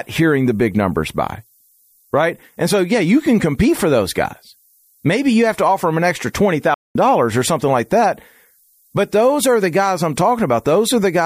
hearing the big numbers by, right? And so, yeah, you can compete for those guys. Maybe you have to offer them an extra $20,000 or something like that. But those are the guys I'm talking about. Those are the guys